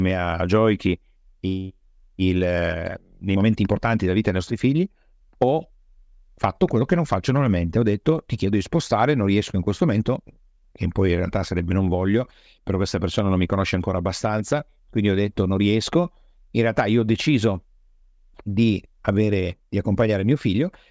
a Joiki, il, nei momenti importanti della vita dei nostri figli, ho fatto quello che non faccio normalmente. Ho detto ti chiedo di spostare, non riesco in questo momento, che poi in realtà sarebbe non voglio, però questa persona non mi conosce ancora abbastanza, quindi ho detto non riesco. In realtà io ho deciso di, avere, di accompagnare mio figlio